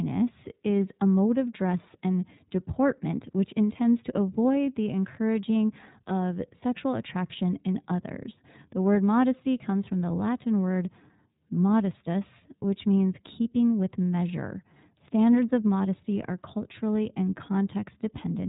is a mode of dress and deportment which intends to avoid the encouraging of sexual attraction in others. The word modesty comes from the Latin word modestus, which means keeping with measure. Standards of modesty are culturally and context dependent